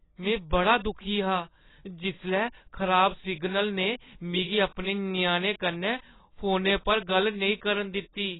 में बड़ा दुखी हा जिसलै खराब सिग्नल ने मिगी अपने ञ्याणें कन्नै फोनै पर गल्ल नेईं करन दित्ती।